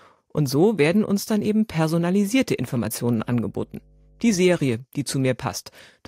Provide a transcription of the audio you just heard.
Und so werden uns dann eben personalisierte Informationen angeboten. Die Serie, die zu mir passt,